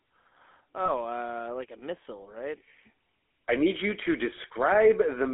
Oh, uh, like a missile, right? I need you to describe the